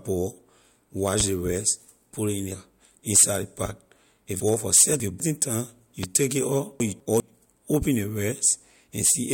boil wash ley rice put ley in ley ho- inside ley pat if a boil for certain time, you take it out or you open ley rice and see